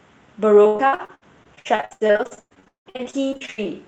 Berocca Strepsils and T three